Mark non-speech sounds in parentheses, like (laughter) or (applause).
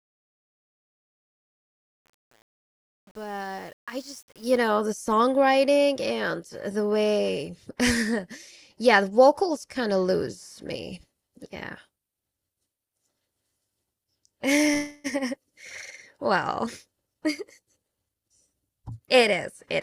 solid. I think the band work is amazing. But I just, you know, the songwriting and the way (laughs) yeah, the vocals kind of lose me. Yeah. (laughs) Well, it is. It